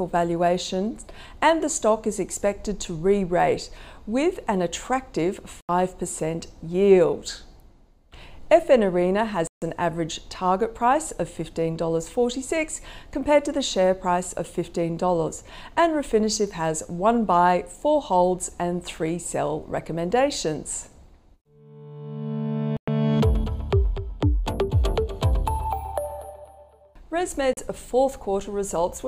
valuations, and the stock is expected to re rate with an attractive 5% yield. FN Arena has an average target price of $15.46 compared to the share price of $15, and Refinitiv has one buy, four holds, and three sell recommendations. ResMed's fourth quarter results were